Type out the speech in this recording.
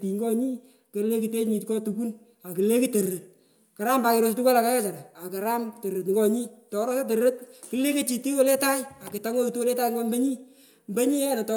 yi ngonyi kuleku tech nyu ngo tukun akulekut torot karam pat kepei tuku oh kayatanyu akuikut torot ngonyi torosanyi torot kulekutitu woletahg ombo nyi akutangoy woletang ombonyi ombo nyieno